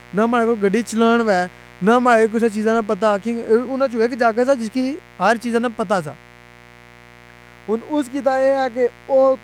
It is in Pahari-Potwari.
نہ ماڑے کول گڈی چلان ہوے نہ ماڑے کی کوساں چیزاں نہ پتہ کہ اناں اچوں اک جا کت آ جسکی ہر چیزاں نا پتہ سہ۔ ہن اس کیتا اے آ کہ او